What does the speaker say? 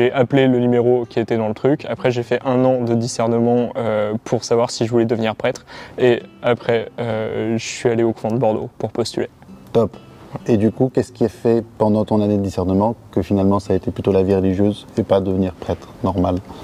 appelé le numéro qui était dans le truc. Après, j'ai fait un an de discernement pour savoir si je voulais devenir prêtre. Et après, je suis allé au couvent de Bordeaux pour postuler. Top. Et du coup, qu'est-ce qui est fait pendant ton année de discernement que finalement ça a été plutôt la vie religieuse et pas devenir prêtre normal